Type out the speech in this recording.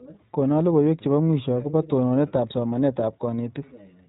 Kona logoiwek chebo mwisho akobo tononetab somanetab kanetik.